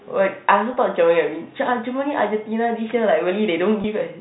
I also thought Germany will win Ger~ uh Germany Argentina this year like really they don't give a